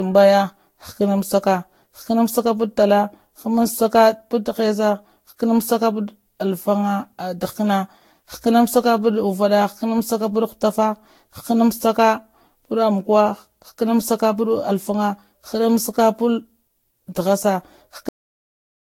tambaya, ghakkanamssaka, ghakkanamsaka patt talla, ghakkanamsaka patt hess, ghakkanamsaka patt ghakkana, ghakkanamsaka patt uffudda, ghakkanamsaka patt ghuttafa, ghakkanamsaka patt ammukuwa, ghakkanamsaka patt alfanga, ghakkanamsaka patt tahassa,